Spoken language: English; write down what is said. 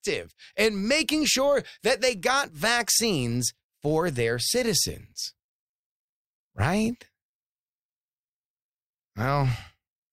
in making sure that they got vaccines for their citizens. Right? Well,